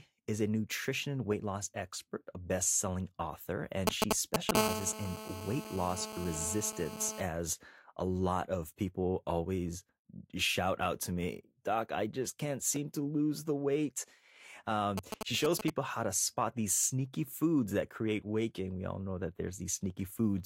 is a nutrition and weight loss expert, a best selling author, and she specializes in weight loss resistance, as a lot of people always shout out to me Doc, I just can't seem to lose the weight. Um, she shows people how to spot these sneaky foods that create weight gain. We all know that there's these sneaky foods